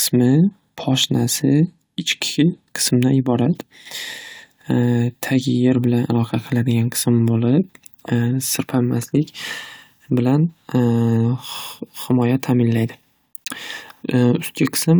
qismi, poshnasi ichki qismdan iborat. Tagi yer bilan aloqa qiladigan qism bo'lib sirpanmaslik bilan h- himoya ta'minlaydi. Ustki qism